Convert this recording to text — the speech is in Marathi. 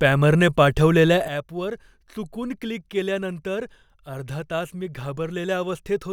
स्पॅमरने पाठवलेल्या ॲपवर चुकून क्लिक केल्यानंतर अर्धा तास मी घाबरलेल्या अवस्थेत